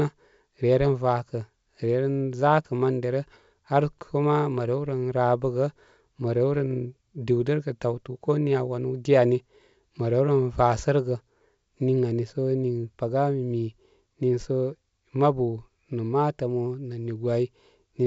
re ren vakə re ren zakə man derə har kuma mə ren rabəgə mə re ren dɨwdəraturungaturun tawtu ko niya wanu ge ani mə re ren vasərəgə niŋ aani sə niŋ paga mimi niisə mabu nə matamu nə nigu ai